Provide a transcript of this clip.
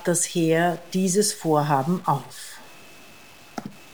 das Heer dieses Vorhaben auf.